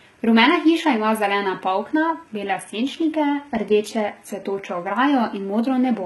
Rumena hiša ima zelena polkna, bele senčnike, rdeče cvetočo ograjo in modro nebo.